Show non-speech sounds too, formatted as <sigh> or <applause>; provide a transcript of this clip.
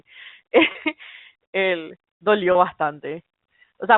<laughs> el dolió bastante. O sea,